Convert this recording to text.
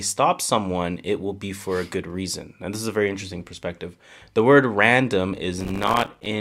stop someone, it will be for a good reason. And this is a very interesting perspective. The word random is not in